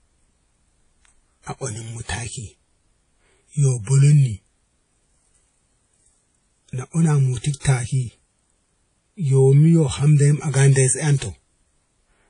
a onim mu taki yo bolon ni na onan mun ti taki yo mu yya woyyum ya ga de im un tom